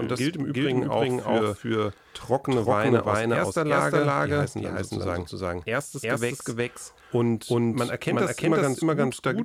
mhm. das gilt im Übrigen auch für trockene Weine aus erster Lage, die heißen dann sozusagen erstes Gewächs und man erkennt das immer ganz gut.